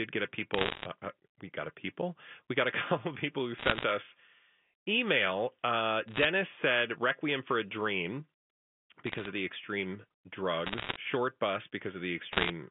did get a people, uh, uh, we got a people, we got a couple people who sent us email. Uh, Dennis said, Requiem for a Dream because of the extreme drugs, Shortbus because of the extreme